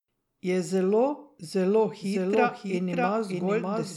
Je zelo, zelo hitra in ima zgolj deset